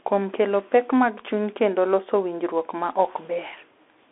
Kuom kelo pek mag chuny kendo loso winjruok ma ok ber.